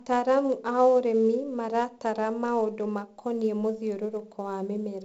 Ataramu a ũrĩmi maratara maundũ makonie mũthiũrũrũko wa mĩmera.